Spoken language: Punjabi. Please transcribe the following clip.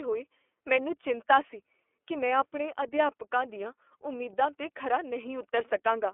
ਹੋਏ, ਮੈਨੂੰ ਚਿੰਤਾ ਸੀ ਕੀ ਮੈਂ ਆਪਣੇ ਅਧਿਆਪਕਾਂ ਦੀਆਂ ਉਮੀਦਾਂ 'ਤੇ ਖਰਾ ਨਹੀਂ ਉੱਤਰ ਸਕਾਂਗਾ।